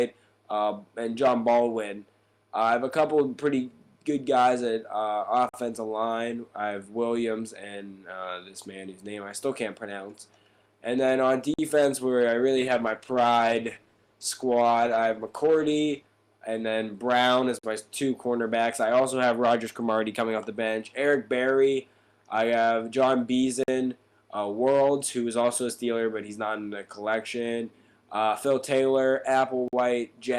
uh, and Jon Baldwin. Uh, I have a couple pretty good guys at uh, offensive line. I have Williams and this man whose name I still can't pronounce. And then on defense, where I really have my pride squad, I have McCourty and then Brown as my two cornerbacks. I also have Rodgers Cromartie coming off the bench, Eric Berry. I have Jon Beason, uh, Worlds, who is also a Steeler, but he's not in the collection. Uh, Phil Taylor, Applewhite,